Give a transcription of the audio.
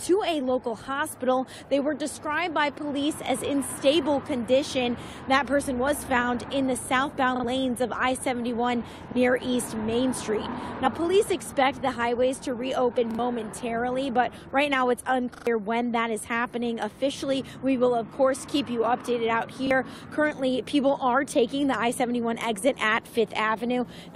to a local hospital. They were described by police as in stable condition. That person was found in the southbound lanes of I-71 near East Main Street. Now, police expect the highways to reopen momentarily, but right now it's unclear when that is happening officially. We will, of course, keep you updated out here. Currently, people are taking the I-71 exit at Fifth Avenue.